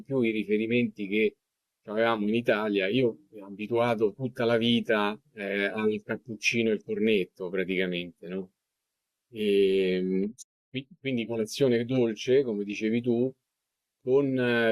più i riferimenti che avevamo in Italia, io mi ero abituato tutta la vita, eh, al cappuccino e al cornetto praticamente, no? E, qui- quindi colazione dolce, come dicevi tu, con eh,